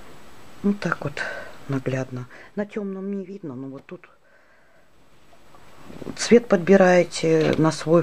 Вот ну, так вот наглядно. На темном не видно, но вот тут цвет подбираете на свой